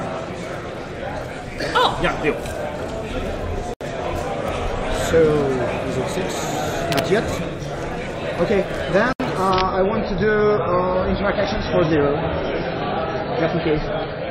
Yeah, deal. So, is it six? Not yet. Okay, then uh, I want to do uh, interact actions for zero, just in case.